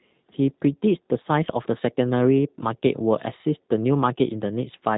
he predicts the size of the secondary market will exceed the new market in the next five